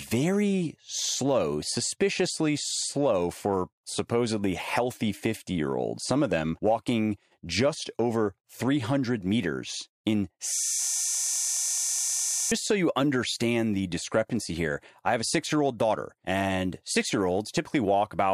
very slow, suspiciously slow for supposedly healthy 50 year olds, some of them walking just over 300 meters in six just so you understand the discrepancy here, I have a six year old daughter, and six year olds typically walk about